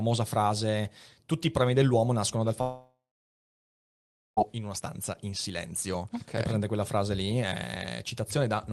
famosa frase tutti i problemi dell'uomo nascono dal fatto in una stanza in silenzio. Okay. Prende quella frase lì, eh, citazione da non